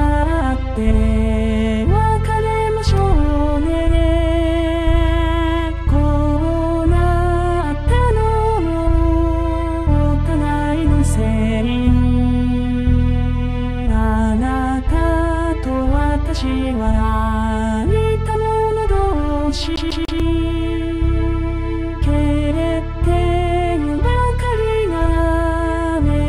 私はあたもの同士蹴れてばかりな目